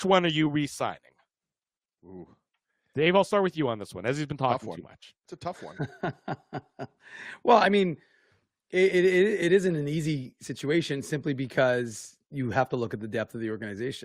one are you re-signing? Dave, I'll start with you on this one, as he's been talking too much. It's a tough one. well, I mean, it, it, it isn't an easy situation simply because you have to look at the depth of the organization